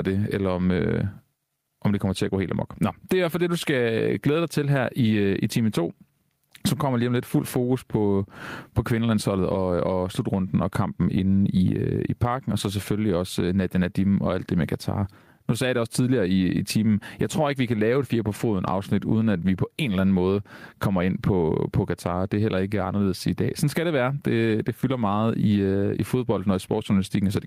det, eller om, øh, om det kommer til at gå helt amok. Nå, det er for det, du skal glæde dig til her i, øh, i time 2, Så kommer lige om lidt fuld fokus på, på kvindelandsholdet og, og slutrunden og kampen inde i, øh, i parken, og så selvfølgelig også øh, Nadia Nadim og alt det med Katar. Nu sagde jeg det også tidligere i, i timen. Jeg tror ikke, vi kan lave et fire på foden afsnit, uden at vi på en eller anden måde kommer ind på, på Katar. Det er heller ikke anderledes i dag. Sådan skal det være. Det, det fylder meget i, øh, i fodbold og i sportsjournalistikken, så det